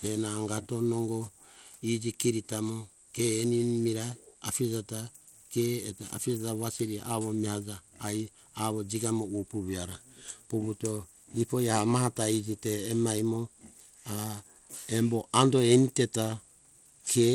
ena angato nongo iji kerita mo ke eni mirai afije ta ke eh afije ta wasiri awo miaija ai awo jigamo wu puviora puvuto ifoi amata iji te emai mo ah embo ando eni teta ke